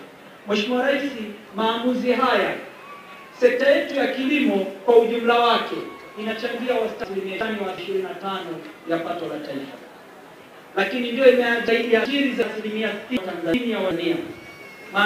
Mheshimiwa Rais, maamuzi haya sekta yetu ya kilimo kwa ujumla wake inachangia wastani wa asilimia 25 ya pato la taifa, lakini ndio imeajiri zaidi ya asilimia 60 ya Watanzania.